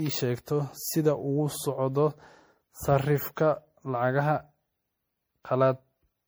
ii sheegto sida uu u socdo sarifka lacagaha qalaad